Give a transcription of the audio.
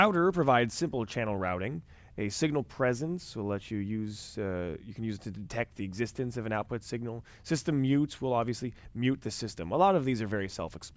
Router provides simple channel routing. A signal presence will let you use, uh, you can use it to detect the existence of an output signal. System mutes will obviously mute the system. A lot of these are very